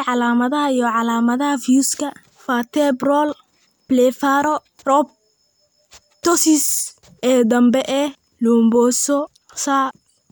calaamadaha iyo calaamadaha fiyuuska vertebral blepharoptosis ee dambe ee lumbosacral?